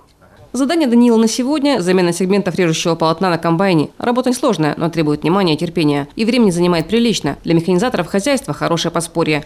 Задание Даниила на сегодня замена сегментов режущего полотна на комбайне. Работа несложная, но требует внимания и терпения. И времени занимает прилично. Для механизаторов хозяйства хорошее поспорье.